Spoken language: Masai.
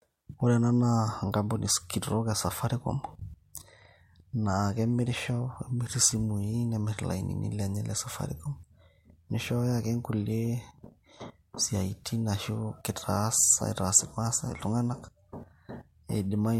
Ore ena naa enkampuni kitok e safaricom naa kemirisho kemirr isimui nemirr iainini lenye le safaricom. Nishooyo ake nkulie siaitin ashu nkitaasa aitaas ilmaasai iltung`anak. Eidimayu